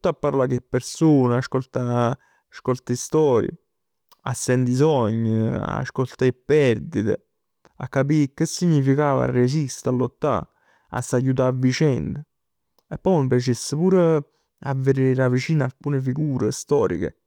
a parlà cu 'e person. Ascoltà, ascoltà 'e storie, a sent 'e sogni, a sent 'e perdite. A capì che significava a resiste, a s' aiutà a vicenda. E poi mi piacess pur 'a verè 'a vicino certe figure storiche.